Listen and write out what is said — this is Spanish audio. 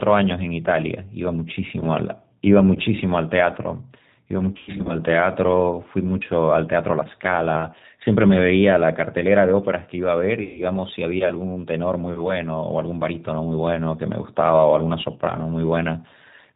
años en Italia. Iba muchísimo al, iba muchísimo al teatro. Iba muchísimo al teatro, fui mucho al Teatro La Scala, siempre me veía la cartelera de óperas que iba a ver y digamos si había algún tenor muy bueno o algún barítono muy bueno que me gustaba o alguna soprano muy buena,